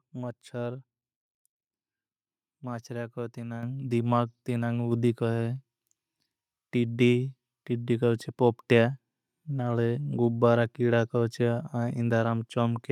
मच्चार। माच्चरा को होती नांग दिमाग तीनांग उदी को होती नांग टिड़ी। को होची पोप्ट्या गुबारा कीड़ा को होची इंदाराम चम्केत